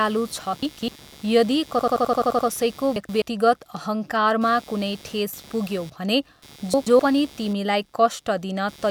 छ कि यदि कसैको व्यक्तिगत अहङ्कारमा कुनै ठेस पुग्यो भने जो पनि तिमीलाई कष्ट दिन